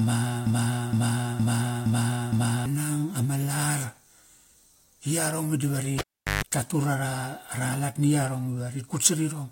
ama, qanang, ama lar. Yarong me da va ri, ta tu ra a, ara lat ni yarong iva rit kut sarirong.